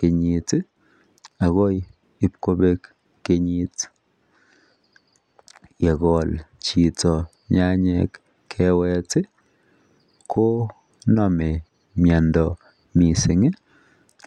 kenyiit iih ago ibkobeek kenyiik iih yegool chito nyanyiik keweet iih konome myondo mising iih